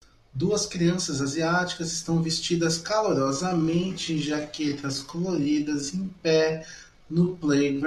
Duas crianças asiáticas estão vestidas calorosamente em jaquetas coloridas em pé no